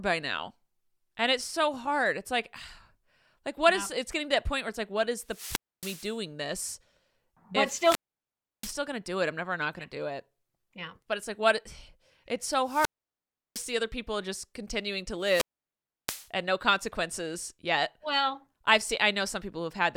by now. And it's so hard. It's like like, what is? It's getting to that point where it's like, what is doing this? But if, still still gonna do it. I'm never not gonna do it. Yeah. But it's like, what? It's so other people just continuing to and no consequences yet. Well, I've seen. I know some people who've had the